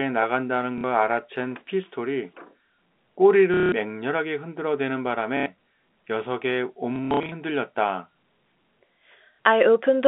나간다는 걸 알아챈 피스톨이 꼬리를 맹렬하게 흔들어대는 바람에 녀석의 온몸이 흔들렸다. I opened